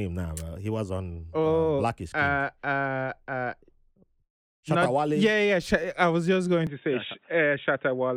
name now, uh, he was on um, oh, uh, Black is King. Uh, uh, uh, Shatta Wale. yeah, yeah. I was just going to say yeah, Sh- uh, Shatta Wale.